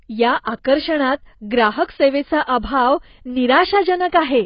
या आकर्षणात ग्राहक सेवेचा अभाव निराशाजनक आहे.